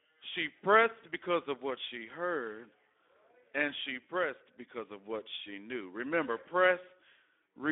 She pressed because of what she heard and she pressed because of what she knew. Remember, press,